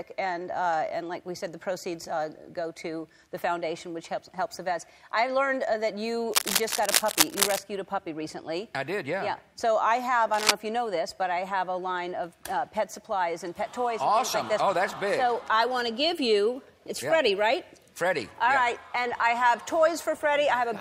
and uh, and like we said, the proceeds uh, go to the foundation, which helps helps the vets. I learned uh, that you just got a puppy. You rescued a puppy recently. I did, yeah. Yeah. So I have I don't know if you know this, but I have a line of uh, pet supplies and pet toys. And awesome! Like oh, that's big. So I want to give you. It's yeah. Freddie, right? Freddie. All yeah. right, and I have toys for Freddie. I have a